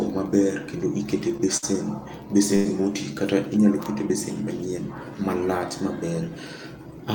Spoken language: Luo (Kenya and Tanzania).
maber, kendo iketo e besen, besen motii kata inyalo ket e besen manyien, malach maber.